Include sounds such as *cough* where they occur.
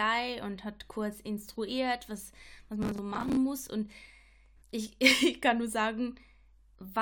und hat kurz instruiert, was, was man so machen muss. Und ich, *laughs* ich kann nur sagen,